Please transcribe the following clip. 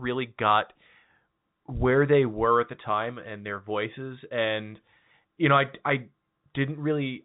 really got where they were at the time and their voices, and you know I I didn't really